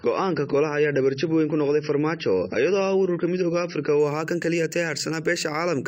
go'aanka golaha ayaa dhabarjab weyn ku noqday farmaajo iyadoo ah ururka midooda afrika uu ahaa kan kaliya tee harsanaa beesha caalamka